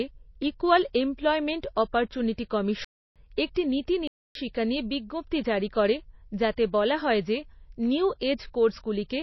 equal employment opportunity commission একটি নীতি নির্দেশিকা নিয়ে বিজ্ঞপ্তি জারি করে, যাতে বলা হয় যে, নিউ এজ কোর্সগুলিকে